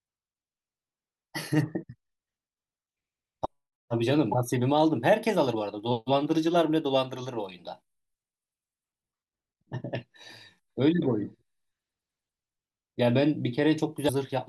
Tabii canım nasibimi aldım. Herkes alır bu arada. Dolandırıcılar bile dolandırılır o oyunda. Öyle bir oyun. Ya ben bir kere çok güzel zırh